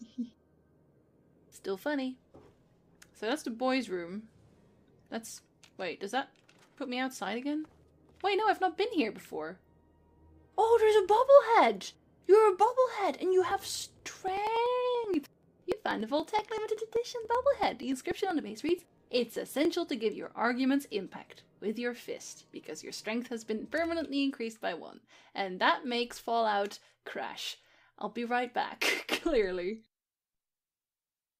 Still funny. So that's the boy's room. That's... Wait, does that put me outside again? Wait, no, I've not been here before. Oh, there's a bubble head! You're a bobblehead and you have strength! You find a Vault-Tec limited edition bobblehead. The inscription on the base reads, It's essential to give your arguments impact with your fist, because your strength has been permanently increased by one. And that makes Fallout crash. I'll be right back, clearly.